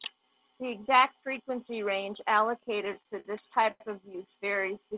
The exact frequency range allocated for this type of use varies